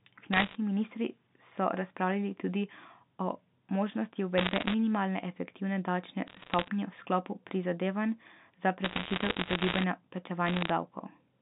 Finančni ministri so razpravljali tudi o možnosti uvedbe minimalne efektivne davčne stopnje v sklopu prizadevanj za preprečitev izogibanja plačevanju davkov.